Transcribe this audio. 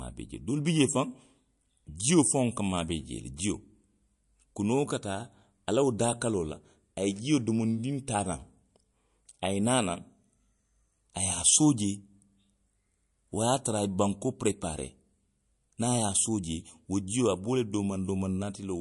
maabee jee. Doolu bi jee faŋ. jio faŋo ka maabee jee le, jio. Kunoo ka taa, a la wo daa kaloo la. a ye jio domondiŋ taa naŋ. a ye naa naŋ, a ye a soo jee, wo ye a tara a ye bankoo perepaaree, niŋ a ye a soo jee. wo jio a ka wo le doomaŋ doomaŋ naati le